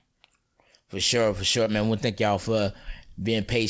For sure, for sure, man. We thank y'all for being patient.